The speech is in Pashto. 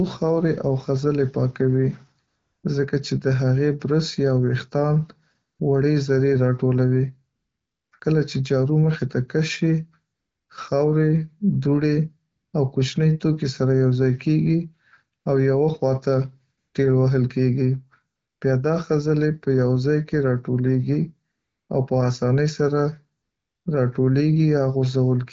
خاورې او خځلې پاکوي ځکه چې د هغې برس یا وېښتان وړې ذرې راټولوي. کله چې جارو مخې ته کش شي، خاورې، دوړې او کوچني توکي سره یوځای کېږي او یوه خوا ته ټېل وهل کېږي. بیا دا خځلې په یوه ځای کې ټولېږي او په اسانۍ سره راټولیږي یا غورځول